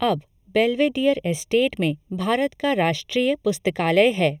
अब, Belvedere estate में भारत का राष्ट्रीय पुस्तकालय है।